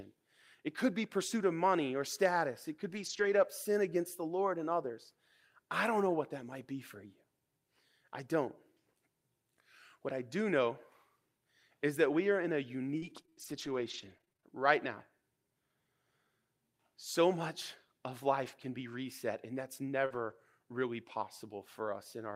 it could be pursuit of money or status, it could be straight up sin against the Lord and others. I don't know what that might be for you. I don't. What I do know is that we are in a unique situation right now. So much of life can be reset, and that's never really possible for us in our